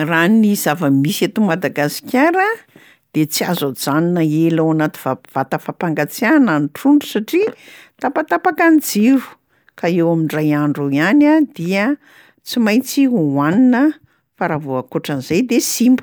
Raha ny zava-misy eto Madagasikara de tsy azo ajanona ela ao anaty va- vata fampangatsiahana ny trondro satria tapatapaka ny jiro, ka eo amin'ndray andro eo ihany a dia tsy maintsy hohanina fa raha vao ankoatran'izay de simba.